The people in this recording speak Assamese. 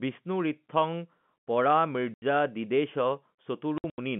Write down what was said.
বিষ্ণুৰিত্থং পৰামৃৰ্য্যাদিদেশ চতুৰো মুনীন